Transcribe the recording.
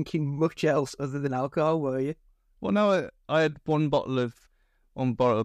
drinking much else other than alcohol, were you? Well, no, I, I had one bottle of on